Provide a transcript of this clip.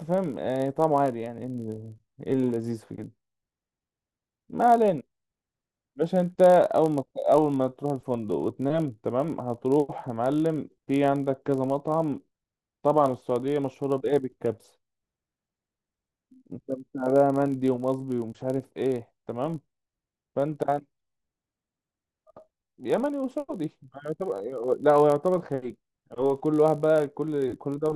فاهم آه، طعمه عادي يعني ايه ال- إيه اللذيذ في كده ما علينا باشا انت اول ما اول ما تروح الفندق وتنام تمام هتروح يا معلم في عندك كذا مطعم طبعا السعوديه مشهوره بايه بالكبسه انت بتاع بقى مندي ومصبي ومش عارف ايه تمام فانت يمني وسعودي يعتبر لا هو يعتبر خليج هو كل واحد بقى كل كل دولة